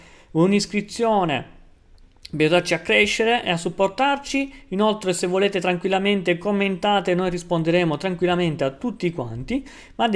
un'iscrizione per aiutarci a crescere e a supportarci. Inoltre, se volete tranquillamente commentate, noi risponderemo tranquillamente a tutti quanti. Ma